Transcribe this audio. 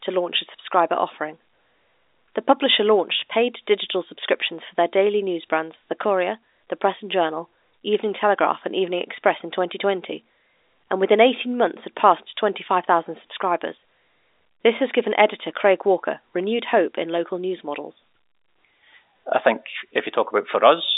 to launch a subscriber offering. The publisher launched paid digital subscriptions for their daily news brands, The Courier, The Press and Journal, Evening Telegraph, and Evening Express in 2020, and within 18 months had passed 25,000 subscribers. This has given editor Craig Walker renewed hope in local news models. I think if you talk about for us,